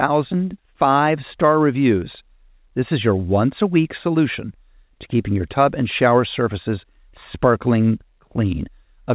five star reviews, this is your once a week solution to keeping your tub and shower surfaces sparkling clean.